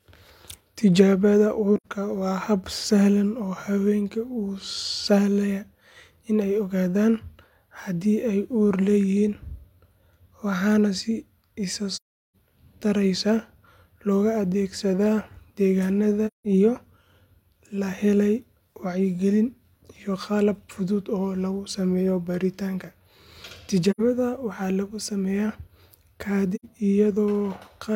Tijaabada uurka waa hab sahlan oo haweenka u sahlaya in ay ogaadaan haddii ay uur leeyihiin waxaana si isa taraysa looga adeegsadaa deegaannada iyadoo la helay wacyigelin iyo qalab fudud oo lagu sameeyo baaritaanka. Tijaabada waxaa lagu sameeyaa kaadi iyadoo